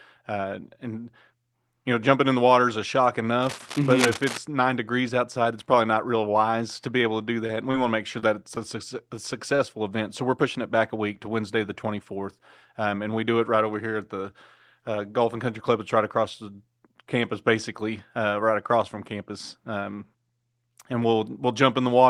uh, and you know, jumping in the water is a shock enough, mm-hmm. but if it's nine degrees outside, it's probably not real wise to be able to do that. And we want to make sure that it's a, su- a successful event. So we're pushing it back a week to Wednesday, the 24th. Um, and we do it right over here at the uh, Golf and Country Club. It's right across the campus, basically, uh, right across from campus. Um, and we'll we'll jump in the